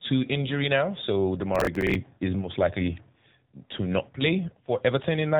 to injury now. So Demarai Gray is most likely to not play for Everton in that